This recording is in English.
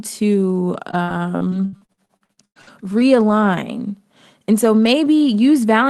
to um, realign. And so maybe use